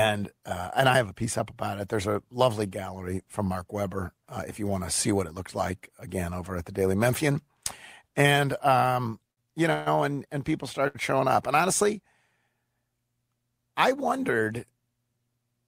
and uh, and I have a piece up about it. There's a lovely gallery from Mark Weber uh, if you want to see what it looks like again over at the Daily Memphian, and um, you know, and and people start showing up. And honestly, I wondered